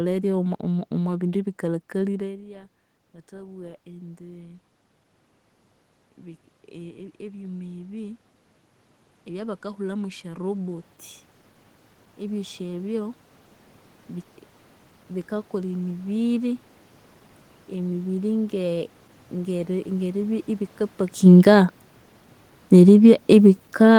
erya omu- omwabindu ebikalhakalire erya, ngathabugha indi, e- ebyuma ebi ebyabakahulhamu esya robot, ebyosi ebyu bi- bikakolha emibiri, emibiri nge- nge- eyeribya ibika pakinga neribya ibika